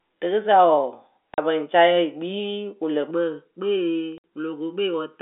rɨkɨsa wɔɔ ǝpɨŋcayǝ yɨ kpii wɨlǝkpǝ kpeee wɨ loh ko kpeewǝ